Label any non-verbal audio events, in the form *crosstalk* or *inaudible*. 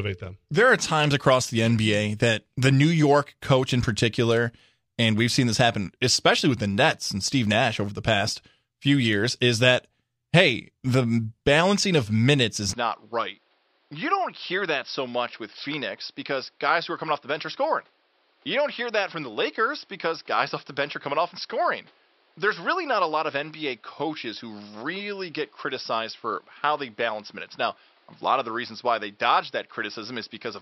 them. There are times across the NBA that the New York coach in particular and we've seen this happen, especially with the Nets and Steve Nash over the past few years, is that, hey, the balancing of minutes is not right. You don't hear that so much with Phoenix because guys who are coming off the bench are scoring. You don't hear that from the Lakers because guys *laughs* off the bench are coming off and scoring. There's really not a lot of NBA coaches who really get criticized for how they balance minutes. Now, a lot of the reasons why they dodge that criticism is because of